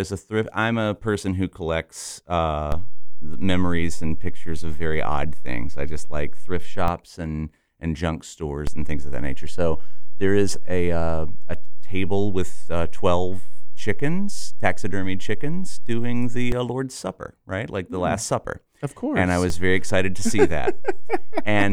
is a thrift. I'm a person who collects uh, memories and pictures of very odd things. I just like thrift shops and and junk stores and things of that nature. So there is a uh, a table with uh, twelve chickens, taxidermy chickens, doing the uh, Lord's Supper, right? Like the mm. Last Supper. Of course. And I was very excited to see that. and